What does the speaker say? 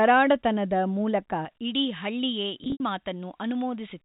ಕರಾಡತನದ ಮೂಲಕ ಇಡೀ ಹಳ್ಳಿಯೇ ಈ ಮಾತನ್ನು ಅನುಮೋದಿಸಿತು.